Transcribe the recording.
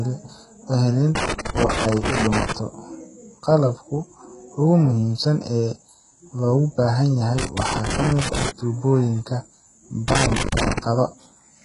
u helin oo ay u dhammaato. Qalabka ugu muhiimsan ee loo baahanyahay waxaa ka mid ah tuubooyin, bam biyo